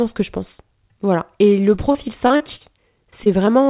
ce que je pense. Voilà. Et le profil 5, c'est vraiment,